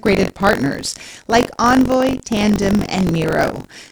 integrated partners like Envoy, Tandem, and Miro.